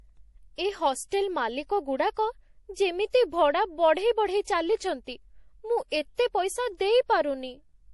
ଏ hostel ମାଲିକଗୁଡ଼ାକ ଯେମିତି ଭଡ଼ା ବଢ଼େଇ ବଢ଼େଇ ଚାଲିଛନ୍ତି, ମୁଁ ଏତେ ପଇସା ଦେଇପାରୁନି ।